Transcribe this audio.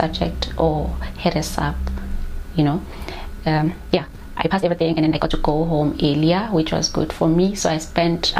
subject or had a sub you know um, yeah I passed everything and then I got to go home earlier which was good for me so I spent